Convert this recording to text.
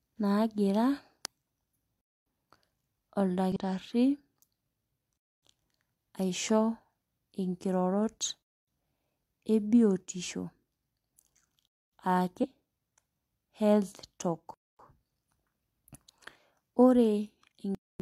naagira oldakitari aisho inkirorot e biotisho aa health talk. Ore